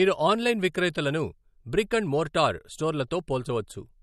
మీరు ఆన్లైన్ విక్రేతలను brick and mortar స్టోర్లతో పోల్చవచ్చు.